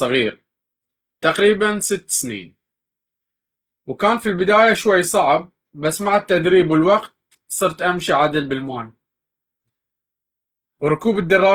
صغير، تقريبًا عندي ست سنين، وكان في البداية شوي صعب، بس مع التدريب والوقت صرت أمشي عدل بالماي. ركوب الدراجة